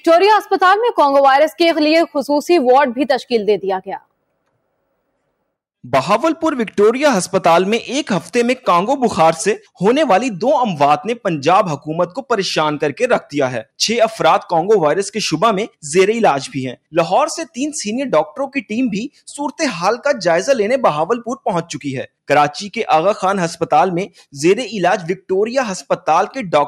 Victoria अस्पताल में Congo virus के लिए खसूसी वार्ड भी तश्कील दे दिया गया बहावलपुर विक्टोरिया अस्पताल में एक हफ्ते में कांगो बुखार से होने वाली दो अमवात ने पंजाब हुकूमत को परेशान करके रख दिया है छह अफराद कांगो वायरस के शुबा में जेर इलाज भी हैं। लाहौर से तीन सीनियर डॉक्टरों की टीम भी सूरत हाल का जायजा लेने बहावलपुर पहुंच चुकी है कराची के आगा खान अस्पताल में जेर इलाज विक्टोरिया अस्पताल के